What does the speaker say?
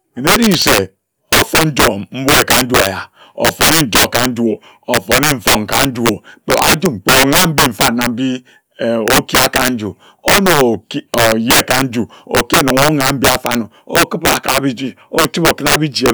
nari se ofon njom mbui ka nju eya ofone njor ka nju ofone mfong ka njuo kpe andum okia ka nju onogor oki oye ka nju okinoghe mbi afarnor okiba kabiji ochibe okira biji